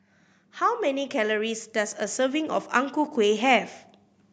how many calories does a serving of Ang Ku Kueh have